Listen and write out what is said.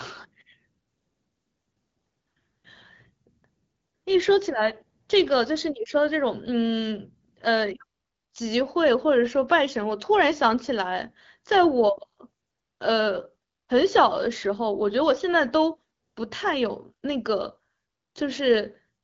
一说起来，这个就是你说的这种，嗯，呃，集会或者说拜神，我突然想起来，在我，呃，很小的时候，我觉得我现在都不太有那个，就是